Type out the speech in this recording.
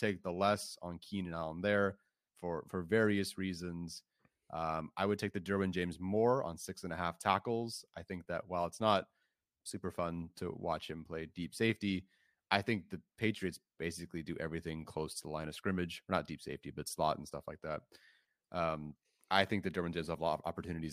take the less on Keenan Allen there for for various reasons. Um, I would take the Derwin James more on six and a half tackles. I think that while it's not super fun to watch him play deep safety, I think the Patriots basically do everything close to the line of scrimmage, or not deep safety, but slot and stuff like that. Um, I think the Derwin James have a lot of opportunities